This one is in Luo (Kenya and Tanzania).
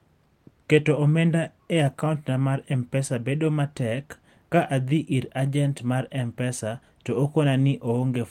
Keto omenda e akaontna mar mpesa bedo matek, ka adhi ir ajent mar mpesa to okona ni oonge